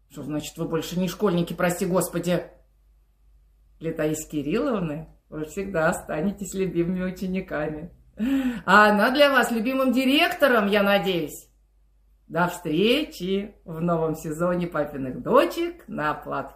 Что значит, вы больше не школьники, прости господи? Летаис Кирилловны, вы всегда останетесь любимыми учениками. А она для вас любимым директором, я надеюсь. До встречи в новом сезоне «Папиных дочек» на